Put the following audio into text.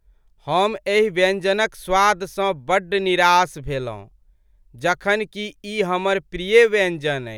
हम एहि व्यंजनक स्वादसँ बड़ निराश भेलहुँ जखन कि ई हमर प्रिय व्यंजन